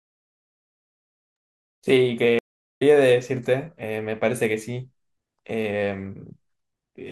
Sí, que olvidé de decirte, eh, me parece que sí. Eh, eh,